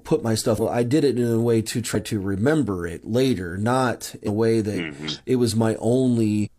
put my stuff know i did it in a way to try to remember it later not in a way that mm-hmm. it was my only